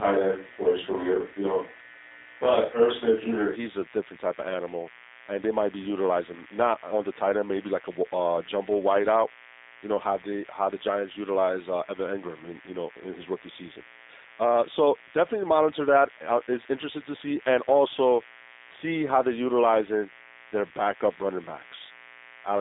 tight end for his career. You know but Irv Smith Jr. He's a different type of animal, and they might be utilizing not on the tight end, maybe like a uh, jumbo wideout. You know how the how the Giants utilize uh, Evan Engram in you know in his rookie season. Uh, so definitely monitor that. Uh, is interested to see and also see how they're utilizing their backup running backs.